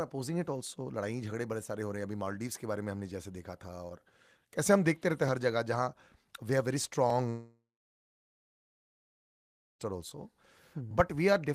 opposing it also लड़ाई झगड़े बड़े सारे हो रहे हैं अभी मालदीव्स के बारे में हमने जैसे देखा था और कैसे हम देखते रहते हर जगह जहाँ we are very strong minister also but we are definitely